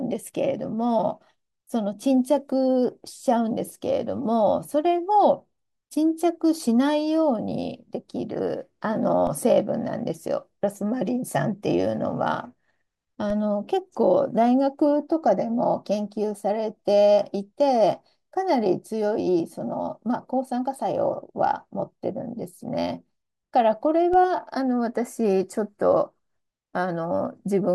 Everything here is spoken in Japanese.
んですけれども、その沈着しちゃうんですけれども、それを沈着しないようにできる、あの、成分なんですよ、ロスマリン酸っていうのは。あの、結構大学とかでも研究されていて、かなり強い、その、まあ、抗酸化作用は持ってるんですね。だから、これは、あの、私、ちょっと、あの、自分